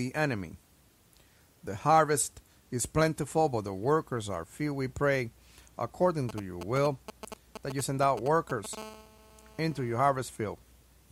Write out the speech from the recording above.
the enemy. The harvest is plentiful, but the workers are few. We pray according to your will that you send out workers into your harvest field.